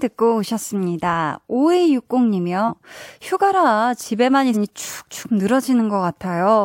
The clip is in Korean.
듣고 오셨습니다. 5260님이요. 휴가라 집에만 있으니 축축 늘어지는 것 같아요.